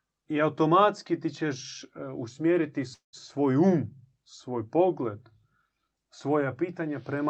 i automatski ti ćeš e, usmjeriti svoj um, svoj pogled svoja pitanja prema